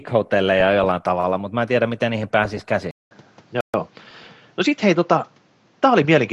boutique-hotelleja jollain tavalla, mutta mä en tiedä, miten niihin pääsisi käsiksi. Joo. No sitten hei, tota, tämä oli mielenkiintoinen